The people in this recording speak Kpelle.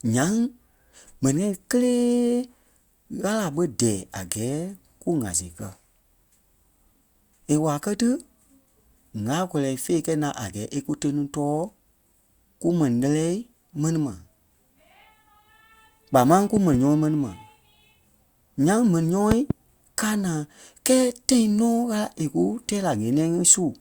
Nyaŋ mɛnii ŋai ŋí kelee Ɣâla ɓé dɛ́ɛ a gɛɛ kúŋaa sɛɣɛ kɛ. É wâa kɛ́ tí, ŋâla-kɔlɔi féi kɛ̂i nɔ́ a gɛɛ é kú téniŋ tɔ̂ɔ kú mɛnii lɛ́lɛɛ mɛni ma. Kpaa máŋ kú mɛnii nyɔ́mɔɔ mɛni ma. Nyaŋ mɛnii nyɔ́mɔɔ káa naa kɛ́ɛ tãi nɔ Ɣâla é ku tɛ́ɛ lai ɣeniɛi ŋí su